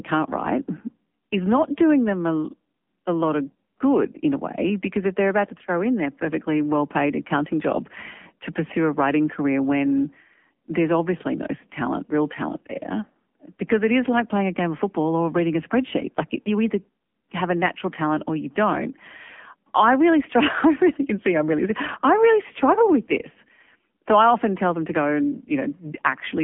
can't write, is not doing them a, a lot of good in a way, because if they're about to throw in their perfectly well paid accounting job to pursue a writing career when there's obviously no talent, real talent there, because it is like playing a game of football or reading a spreadsheet. Like you either have a natural talent or you don't. I really struggle. I really can see I'm really. I really struggle with this. So I often tell them to go and you know actually